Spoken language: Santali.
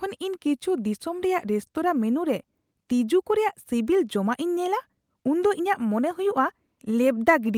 ᱤᱧ ᱠᱤᱪᱷᱩ ᱫᱤᱥᱚᱢ ᱨᱮᱭᱟᱜ ᱨᱮᱥᱛᱳᱨᱟ ᱢᱮᱱᱩᱨᱮ ᱛᱤᱡᱩ ᱠᱚ ᱨᱮᱭᱟᱜ ᱥᱤᱵᱤᱞ ᱡᱚᱢᱟᱜᱼᱤᱧ ᱧᱮᱞᱟ, ᱩᱱᱫᱚ ᱤᱧᱟᱹᱜ ᱢᱚᱱᱮ ᱦᱩᱭᱩᱜᱼᱟ ᱞᱮᱵᱫᱟ ᱜᱤᱰᱤ